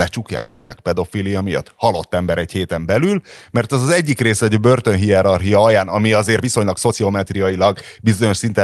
lecsukják pedofilia miatt halott ember egy héten belül, mert az az egyik rész egy börtönhierarchia alján, ami azért viszonylag szociometriailag bizonyos szinten